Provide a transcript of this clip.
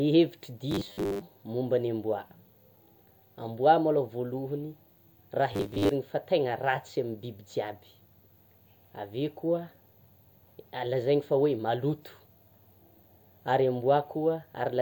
Ny hevitra diso momba ny amboa, amboa malao voalohany raha heverina fa tegna ratsy amin'ny biby jiaby; avy koa, lazaina fa hoe maloto; ary amboa koa ary